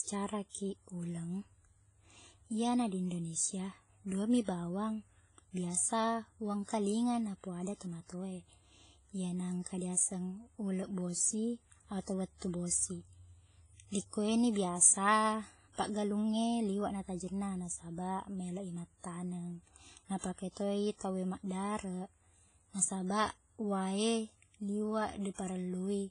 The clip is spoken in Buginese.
mabbicarakiq uleng, iyana di Indonesia, dua mi bawang biasa uwangkelinga napuada to matoa e. Iyena engka diaseng uleng bosi ato wettu bosi. Dikkueni biasa paggalung e liweq natajengna nasabaq maeloi mattaneng. Napake to i tau e maddareq. Nasabaq, uwae liweq diperellui.